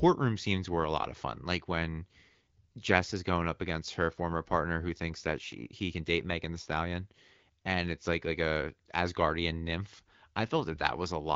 courtroom scenes were a lot of fun, like when Jess is going up against her former partner who thinks that she he can date Megan Thee Stallion, and it's like like a Asgardian nymph. I thought that that was a lot